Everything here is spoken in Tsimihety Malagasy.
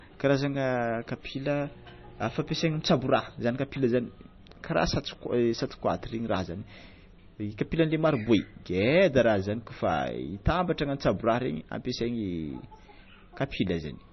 karazagna ampiasaigna kapila afa ampiasaina amy tsaboraha zany kapila zany kara satik- tsatikoaty regny raha zany kapila le maroboay ngeda raha zany kôfa hitambatra agnagno tsaboraha rengny ampiasaina kapila zany.